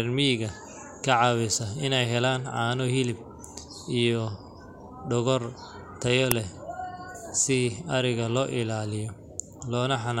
miyiga ka caawisa inay helaan caano, hilib, iyo dhogor tayo leh. Si ariga loo ilaaliyo loona